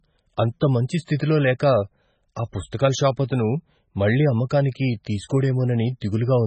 అంత మంచి స్థితిలో లేక ఆ పుస్తకాల షాపతను మళ్ళీ అమ్మకానికి తీసుకోడేమోనని దిగులుగా